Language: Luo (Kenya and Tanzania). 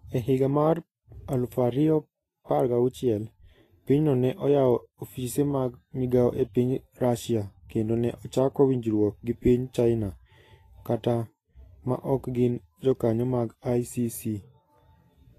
E higa mar 2016, pinyno ne oyawo ofise mag migao e piny Russia kendo ne ochako winjruok gi piny China (ma ok gin jokanyo mag ICC).